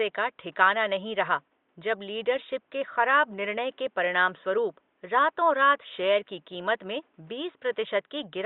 का ठिकाना नहीं रहा जब लीडरशिप के खराब निर्णय के परिणामस्वरूप रातोंरात शेयर की कीमत में बीस प्रतिशत की